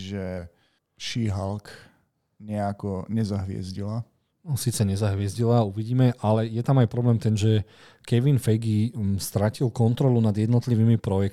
že She-Hulk nejako nezahviezdila No, síce nezahviezdila, uvidíme, ale je tam aj problém ten, že Kevin Feige mm, stratil kontrolu nad jednotlivými